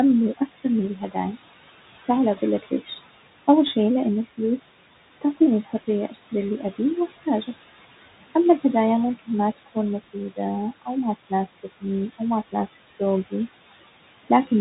أهم وأحسن من الهدايا تعالى أجولك ليش؟ أول شي لإن الفلوس تعطيني الحرية أشتري الأبيه وأحتاجه، أما الهدايا ممكن ما تكون مفيدة أو ما تناسبني أو ما تناسب ذوقي، لكن